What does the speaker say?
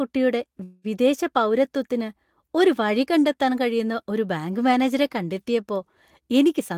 കുട്ടിയുടെ വിദേശ പൗരത്വത്തിന് ഒരു വഴി കണ്ടെത്താൻ കഴിയുന്ന ഒരു ബാങ്ക് മാനേജരെ കണ്ടെത്തിയപ്പോ എനിക്ക്